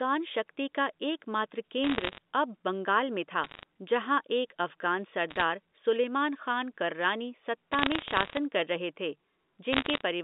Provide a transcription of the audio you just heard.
शक्ति का एकमात्र केंद्र अब बंगाल में था, जहाँ एक अफ़ग़ान सरदार सुलेमान ख़ान कर्रानी सत्ता में शासन कर रहे थे, जिनके